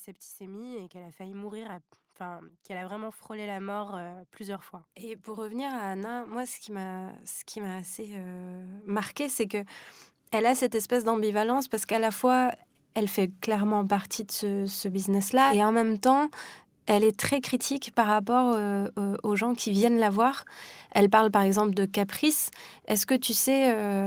septicémies et qu'elle a failli mourir, enfin, qu'elle a vraiment frôlé la mort euh, plusieurs fois. Et pour revenir à Anna, moi, ce qui m'a, ce qui m'a assez euh, marqué, c'est que elle a cette espèce d'ambivalence parce qu'à la fois, elle fait clairement partie de ce, ce business-là et en même temps, elle est très critique par rapport euh, euh, aux gens qui viennent la voir. Elle parle par exemple de caprice. Est-ce que tu sais